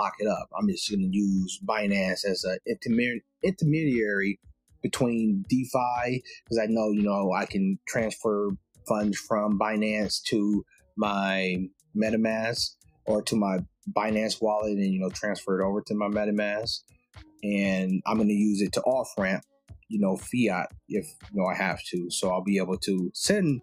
lock it up. I'm just going to use Binance as an intermediary, intermediary between DeFi because I know you know I can transfer funds from Binance to my MetaMask or to my Binance wallet and you know transfer it over to my MetaMask and I'm going to use it to off ramp you know, fiat if you know I have to. So I'll be able to send